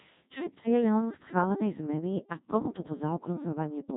Čo je cieľom schválenej zmeny a komu toto zaokrúhľovanie